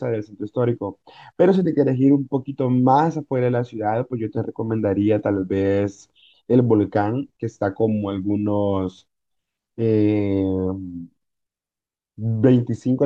del centro histórico. Pero si te quieres ir un poquito más afuera de la ciudad, pues yo te recomendaría tal vez el volcán, que está como algunos... eh, Veinticinco